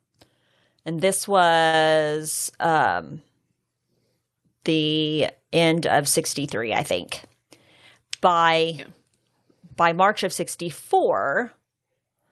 And this was um, the end of 63, I think. By yeah. by March of 64,